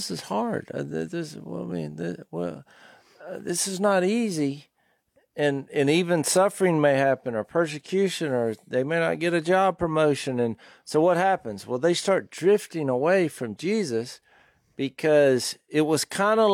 is hard. Uh, this, well, I mean, this, well, uh, this is not easy." And and even suffering may happen, or persecution, or they may not get a job promotion. And so what happens? Well, they start drifting away from Jesus because it was kind of